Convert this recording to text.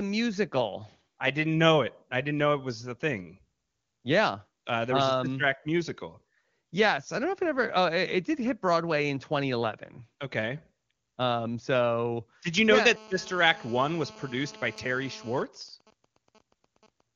musical? I didn't know it. I didn't know it was a thing. Yeah, uh, there was um, a Sister um, Act musical. Yes, I don't know if it ever. Uh, it, it, did hit Broadway in 2011. Okay. Um. So, did you know yeah. that Sister Act one was produced by Teri Schwartz?